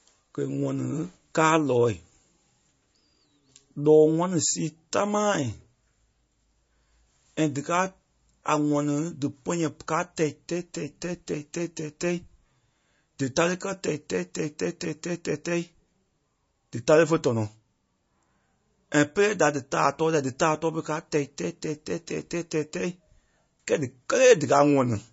Gɛ̀ ŋɔni káa nɔɔ̂i. Ǹɔɔ ŋɔni sii támaa and díkaa a ŋɔni dípɔ̃yɛ ka tɛi-tɛ́i tɛi-tɛ́i tɛi-tɛ́i tɛi-tɛ́i dítare kɛ́ tɛi-tɛ́i tɛi-tɛ́i tɛi-tɛ́i tɛi-tɛ́i dítare fe tɔnɔ and pɛrɛ da dítaai tɔɔ pere ka tɛi-tɛ́i tɛi-tɛ́i tɛi-tɛ́i tɛi-tɛ́i kɛlɛ díkelee díkaa a ŋɔni.